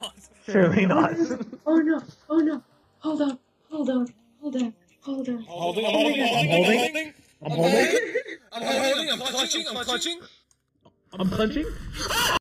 not. Surely oh, not. oh no! Oh no! Hold on! Hold on! Hold on! Hold on! I'm holding! I'm holding! I'm holding! I'm holding! I'm holding! I'm clutching! I'm clutching! I'm clutching!